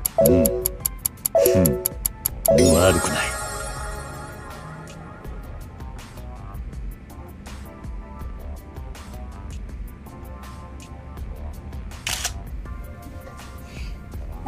うんうん悪くない